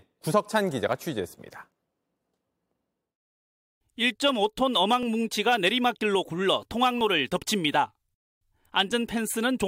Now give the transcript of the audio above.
구석찬 기자가 취재했습니다. 1.5톤 어망뭉치가 내리막길로 굴러 통학로를 덮칩니다. 안전펜스는